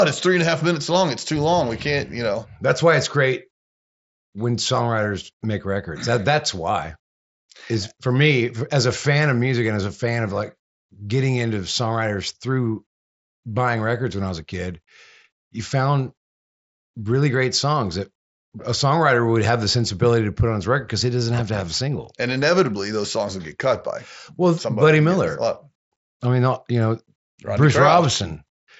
it's three and a half minutes long. It's too long. We can't, you know. That's why it's great when songwriters make records. That that's why. Is for me as a fan of music and as a fan of like getting into songwriters through buying records when I was a kid, you found really great songs that a songwriter would have the sensibility to put on his record because he doesn't have to have a single. And inevitably, those songs will get cut by well, somebody Buddy Miller. I mean, you know, Rodney Bruce Crowell. Robinson,